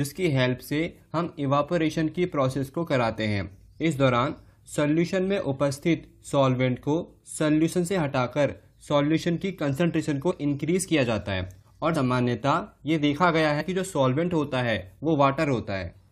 जिसकी हेल्प से हम इवापोरेशन की प्रोसेस को कराते हैं इस दौरान सॉल्यूशन में उपस्थित सॉल्वेंट को सॉल्यूशन से हटाकर सॉल्यूशन की कंसंट्रेशन को इंक्रीज़ किया जाता है और सामान्यतः ये देखा गया है कि जो सॉल्वेंट होता है वो वाटर होता है